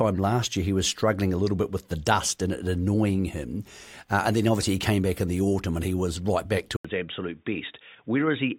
time last year he was struggling a little bit with the dust and it annoying him. Uh, and then obviously he came back in the autumn and he was right back to his absolute best. Where is he